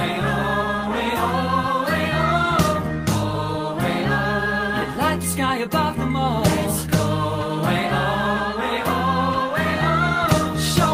hey oh, hey oh, hey oh, oh, hey oh. You light the sky above them all.